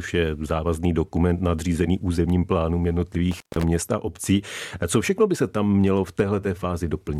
což je závazný dokument nadřízený územním plánům jednotlivých měst a obcí. Co všechno by se tam mělo v téhleté fázi doplnit?